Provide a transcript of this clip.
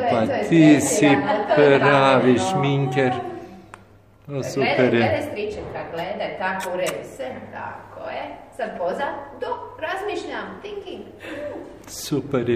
pa ti si pravi šminker. To super je. Gledaj stričeka, gledaj, tako uredi se, tako je. Sad poza, do, razmišljam, thinking. Super